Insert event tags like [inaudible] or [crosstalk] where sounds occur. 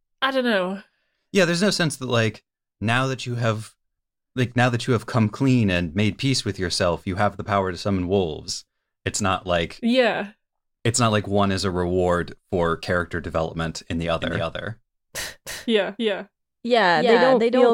I don't know. Yeah, there's no sense that like now that you have like now that you have come clean and made peace with yourself, you have the power to summon wolves. It's not like Yeah. It's not like one is a reward for character development in the other. [laughs] yeah. Yeah, they don't feel